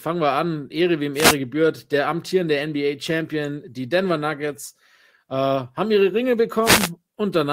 Fangen wir an. Ehre wem Ehre gebührt. Der amtierende NBA Champion, die Denver Nuggets, äh, haben ihre Ringe bekommen und